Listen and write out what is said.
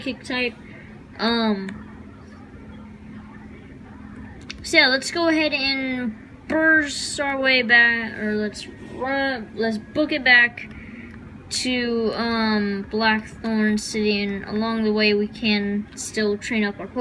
type. Um, so yeah, let's go ahead and burst our way back, or let's run, let's book it back to um, Blackthorn City, and along the way we can still train up our